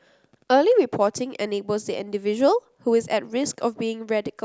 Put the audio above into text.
early reporting enables the individual who is at risk of becoming